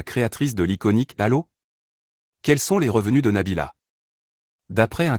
créatrice de l'iconique Halo. Quels sont les revenus de Nabila D'après un